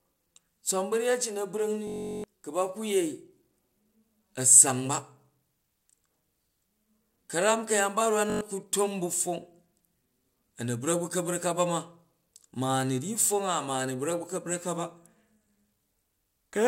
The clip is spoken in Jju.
tsiram ba̱yyat ji na bra̱ng ni ku ba ku yei a̱ ssang ba, ka̱ram ka̱yaan ba rwan a̱ ku tom bu pfong a̱ m brak bu̱ ka̱brak ka ba ma, ma a̱ nu ryyi pfonga ma a̱ nu brak ba̱ ka̱brak ka ba. Ka̱zam